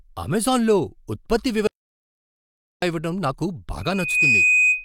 అమెజాన్లో ఉత్పత్తి వివరణలు ఇవ్వటం నాకు బాగా నచ్చుతుంది.